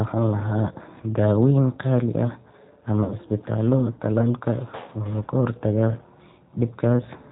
baahan lahaa daaweyn qaali ah ama isbitaallo, tallaalka wuxuu ka hortagaa dhibkaas.